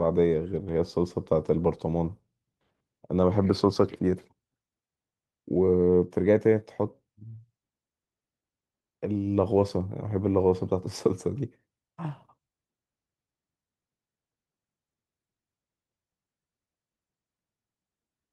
العادية غير اللي هي الصلصة بتاعة البرطمان أنا بحب الصلصة كتير وبترجعي تاني تحط اللغوصة أنا بحب اللغوصة بتاعة الصلصة دي